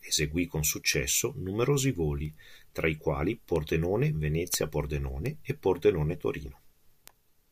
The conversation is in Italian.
eseguì, con successo, numerosi voli, tra i quali Pordenone-Venezia-Pordenone e Pordenone-Torino.